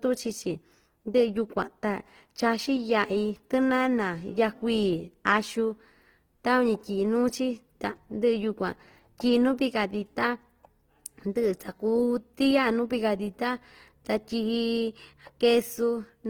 tuchichi ndɨꞌɨ yukuan ta chaxin yaꞌi tɨnana yaꞌa kui axu takuañi tyiꞌi nuu‑chi ta ndɨꞌɨ tukuan tyiꞌi nuu picadita ndɨꞌɨ sakuutɨ yaꞌa nuu picadita ta tyiꞌi quesu